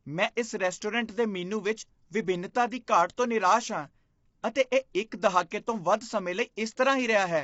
ਮੈਂ ਇਸ ਰੈਸਟੋਰੈਂਟ ਦੇ ਮੀਨੂ ਵਿੱਚ ਵਿਭਿੰਨਤਾ ਦੀ ਘਾਟ ਤੋਂ ਨਿਰਾਸ਼ ਹਾਂ ਅਤੇ ਇਹ ਇੱਕ ਦਹਾਕੇ ਤੋਂ ਵੱਧ ਸਮੇਂ ਲਈ ਇਸ ਤਰ੍ਹਾਂ ਹੀ ਰਿਹਾ ਹੈ।